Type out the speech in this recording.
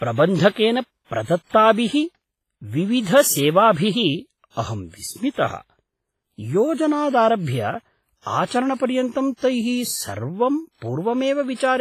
कार्यक्रमप्रबन्धकेन प्रदत्ताभिः विविधसेवाभिः अहं विस्मितः। योजनादारभ्य आचरणपर्यन्तं तैः सर्वं पूर्वमेव विचारितम्